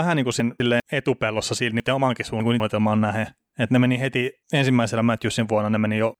vähän niinku silleen etupellossa sillä niinku niiden omankin suunnitelmaan nähden. Että ne meni heti ensimmäisellä Matthewsin vuonna, ne meni jo